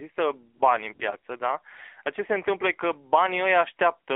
există bani în piață, da? Dar ce se întâmplă e că banii ăia așteaptă